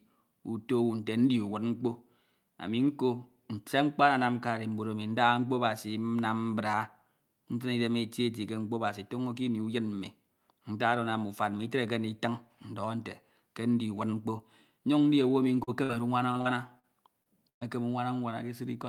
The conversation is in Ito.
uto own nte, ndi iewad mkpo. Ami nkọ se mkpenanam ke aninbud emi, ami ndaha mkpo Abesi nnam mbra. Nsin idem eti eti ke mkpo Abasitoñ o ke ini uyin mi Ntak oro mme ufan nni itneke nditin ndọhọ nte ke ndi uwud mkpo, nnyuñ ndi owu emi nko ekemede unwana anwana. Mmekeme unwana uwana ke esia ikọd,